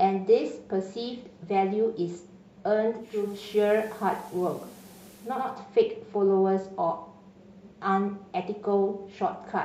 and this perceived value is earned through sheer hard work not fake followers or unethical shortcuts